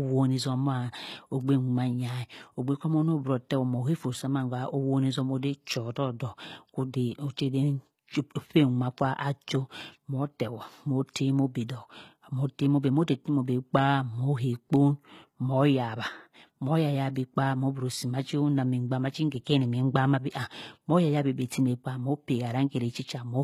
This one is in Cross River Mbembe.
owoni zum mah ogbe dumanga ogbe kho moh teword moh to foh saman ha owoni zum oden cho ddolk ddolk odey occasen pay wuma acho moh teword moh temi ibhen ddohk moh teh tehmighe kpa moh hey kpong moh yawa moh yaya gbi kpa moh is macha nkhe khen mmi gba ma bi moh ya yawi bi kpa moh kpadi arang kheri chicca moh